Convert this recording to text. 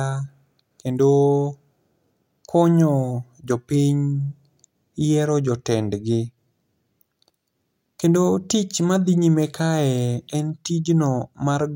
kendo konyo jopiny yiero jotendgi. Kendo tich madhi nyime kae en tijno mar